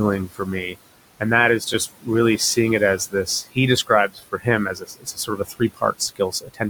for me. And that is just really seeing it as this. He describes for him as a, it's a sort of a three part skill attentional